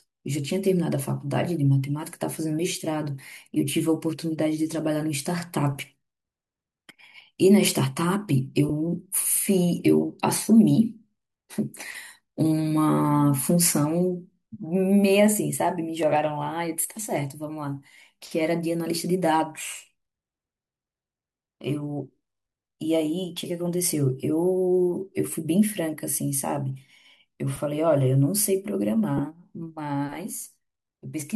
eu já tinha terminado a faculdade de matemática, estava fazendo mestrado, e eu tive a oportunidade de trabalhar numa startup. E na startup, eu fi, eu assumi uma função meio assim, sabe? Me jogaram lá e eu disse, tá certo, vamos lá. Que era de analista de dados. Eu, e aí, o que que aconteceu? Eu, eu fui bem franca, assim, sabe? Eu falei, olha, eu não sei programar, mas eu